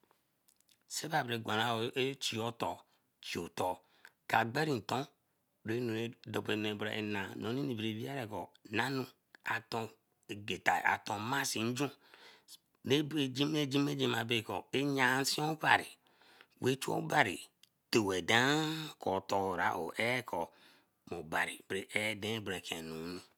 kra bae gben osee chio-otor, chi otoh debonu onee baren nah nonii bereh wereeh kor aton ageta, aton massen ju bekor e yan si obari wey chun obari towe dan kefor aowe eer kor obari weh chue obari towen ekenteh bae obari eer ke brekenu.